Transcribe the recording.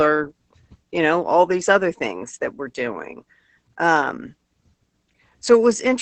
or, you know, all these other things that we're doing. Um, so it was